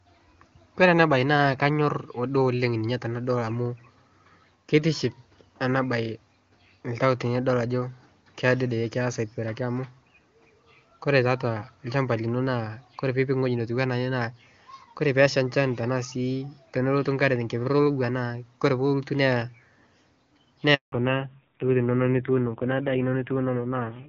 Ore ena bae na kanyor oleng amu tinidol naa kitiship ena bae ltau tenidol ajo kedede keesa atimiraki amukore toatua lchampai lino Kore pee ipik eweji atiu naa ore pee esha enchan ashu elotu nkeper olowua naa Kore pee elotu neya Kuna daa inonok naa